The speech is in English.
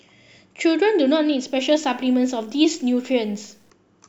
children do not need special supplements of these nutrients